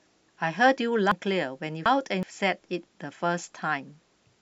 I heard you loud and clear when you've said it the first time